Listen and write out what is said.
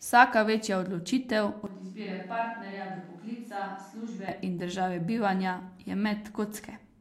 Vsaka večja odločitev, od izbire partnerja do poklica, službe in države bivanja, je met kocke.